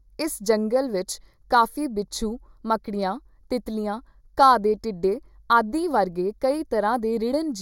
ਇਸ ਜੰਗਲ ਵਿੱਚ ਕਾਫ਼ੀ ਬਿੱਛੂ, ਮੱਕੜੀਆਂ, ਤਿੱਤਲੀਆਂ, ਘਾਹ ਦੇ ਟਿੱਡੇ ਆਦਿ ਵਰਗੇ ਕਈ ਤਰ੍ਹਾਂ ਦੇ ਰੀੜਹਿਣ